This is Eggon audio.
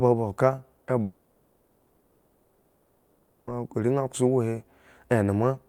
baba kaamaba are nha kso huhwin hi eneme ma